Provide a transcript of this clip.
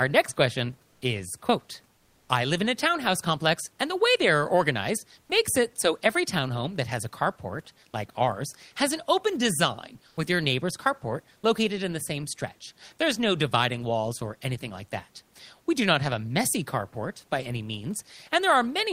next question is quote I live in a townhouse complex, and the way they are organized makes it so every townhome that has a carport, like ours, has an open design with your neighbor's carport located in the same stretch. There's no dividing walls or anything like that. We do not have a messy carport by any means, and there are many